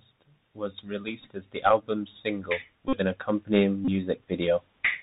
Must" was released as the album's single, with an accompanying music video.